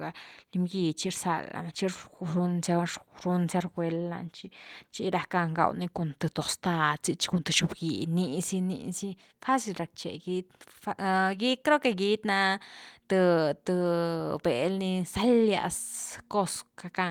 lim gy, chi rzalda chi run zia-run zia reguel lani, chi rackan gaw ni cun th todtad si chi cun xobginy nizy-nízy fácil rackche gidy-gidy creo que gidy na th-th bel ni stalias cos gackan